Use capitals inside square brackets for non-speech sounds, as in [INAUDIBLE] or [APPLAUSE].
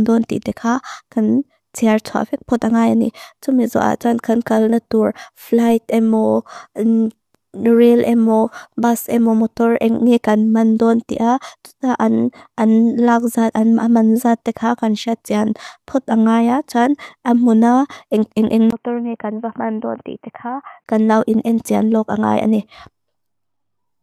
umdonti deka. Kan tsiar tsua velvek pota nga ya. Tumizua tsa kan kalni tur flight emu, [HESITATION] rail emu, bus emu, motor eng nge kan mandonti ya. Tuta an [HESITATION] lagzat, an manzat deka. Kan siat tsian pota nga ya. Tsa en muna eng motor nge kan vahmandonti deka. Kan lau in en tsian lok nga ya ni.